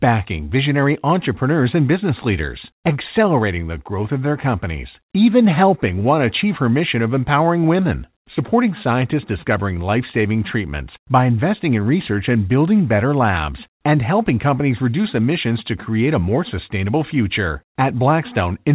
backing visionary entrepreneurs and business leaders, accelerating the growth of their companies, even helping one achieve her mission of empowering women, supporting scientists discovering life saving treatments by investing in research and building better labs, and helping companies reduce emissions to create a more sustainable future. At Blackstone,